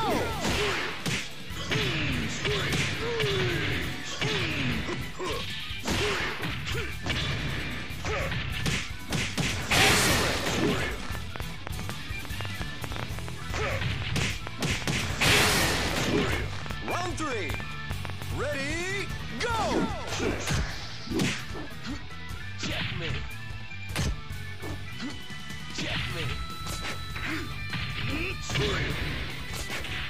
Round three. Ready, go!